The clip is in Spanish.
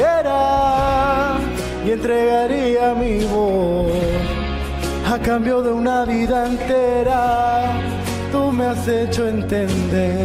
era y entregaría mi voz a cambio de una vida entera. Tú me has hecho entender